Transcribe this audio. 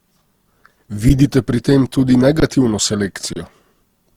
Vidite pri tem tudi negativno selekcijo?